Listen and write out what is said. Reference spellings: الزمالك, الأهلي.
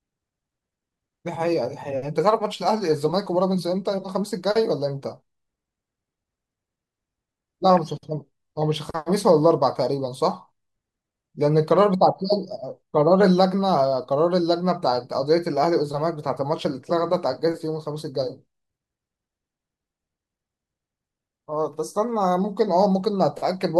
دي حقيقه دي حقيقه انت تعرف ماتش الاهلي الزمالك وبيراميدز امتى يوم الخميس الجاي ولا امتى لا هو مش الخميس هو مش الخميس ولا الاربع تقريبا صح لان القرار بتاع قرار اللجنه قرار اللجنه بتاعت قضيه الاهلي والزمالك بتاعت الماتش اللي اتلغى ده اتاجلت يوم الخميس الجاي اه بس استنى ممكن اه ممكن اتاكد